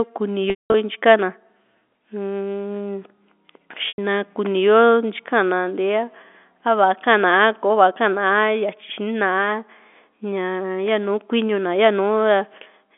kuni yo intyi ka´na uun xina kuni yo intyi ka´an na a va´a ka´an a kò´o va´a ka´an na a yatyi xinina a ña yanu kuiñu na yanu ra